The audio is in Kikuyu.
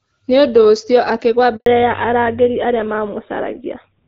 Nĩ ũndũ ũcio akĩgũa mbere ya arangĩri arĩa maamũcaragia.